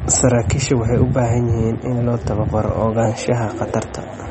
Saraakiisha waxay u baahan yihiin in loo tababaro ogaanshaha khatarta.